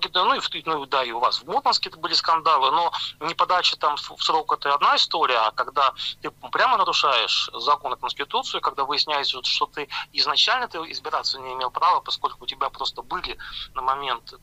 такие, ну и, ну, да, и у вас в Мурманске были скандалы, но не подача там в срок это одна история, а когда когда ты прямо нарушаешь закон и конституцию, когда выясняется, что ты изначально ты избираться не имел права, поскольку у тебя просто были на момент э,